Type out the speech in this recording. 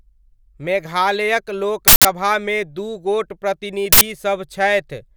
मेघालयक लोकसभामे दू गोट प्रतिनिधिसभ छथि,